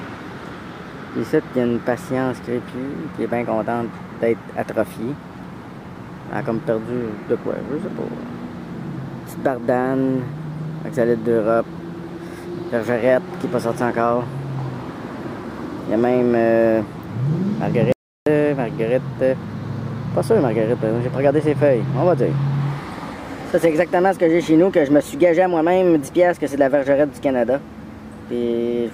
Ici, il y a une patience crépue qui est bien contente d'être atrophiée. Elle a comme perdu de quoi, je sais pas. Tardane, Axalite d'Europe, Bergerette qui n'est pas sortie encore. Il y a même euh, Marguerite, Marguerite, pas sûr Marguerite, hein, j'ai pas regardé ses feuilles, on va dire. Ça c'est exactement ce que j'ai chez nous, que je me suis gagé à moi-même 10$ que c'est de la Vergerette du Canada. Puis il